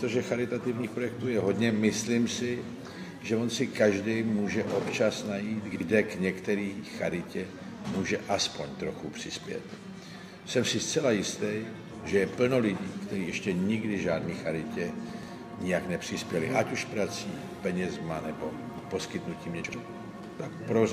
charitativních projektů je hodně, myslím si, že on si každý může občas najít, kde k některé charitě může aspoň trochu přispět. Jsem si zcela jistý, že je plno lidí, kteří ještě nikdy žádný charitě nijak nepřispěli, ať už prací, penězma nebo poskytnutím něčeho. Tak pro